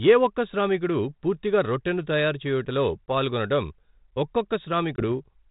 ఏ ఒక్క శ్రామికుడు పూర్తిగా రొట్టెను తయారు చేయుటలో పాల్గొనడం, ఒక్కొక్క శ్రామికుడు